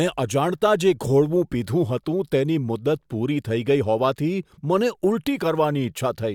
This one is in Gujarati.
મેં અજાણતાં જે ઘોળવું પીધું હતું, તેની મુદત પૂરી થઈ ગઈ હોવાથી, મને ઉલટી થવાની ઈચ્છા થઈ.